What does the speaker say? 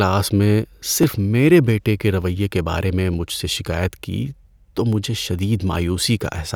class میں صرف میرے بیٹے کے رویے کے بارے میں مجھ سے شکایت کی تو مجھے شدید مایوسی کا